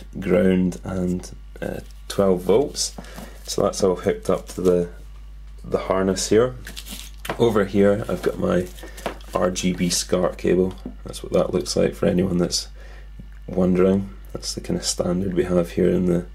ground and uh, 12 volts. So that's all hooked up to the the harness here. Over here I've got my RGB SCART cable. That's what that looks like for anyone that's wondering. That's the kind of standard we have here in the,